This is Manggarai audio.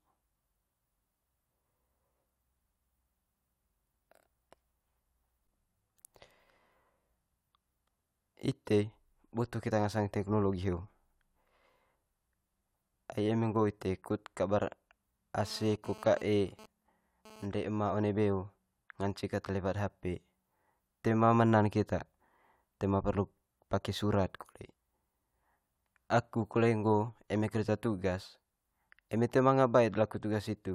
Ite butuh keta ngasang tekhnologi ho, ai eme nggo ite kut kabar ase ko kae ende ema one beo ngance kat lewat hape. Toe ma mena'n keta, toe ma perlu pake surat kole. Aku kole nggo eme kerja tugas eme toe manga bae'd laku tugas hitu